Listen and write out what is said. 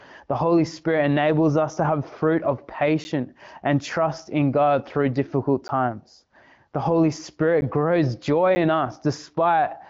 The Holy Spirit enables us to have fruit of patience and trust in God through difficult times. The Holy Spirit grows joy in us despite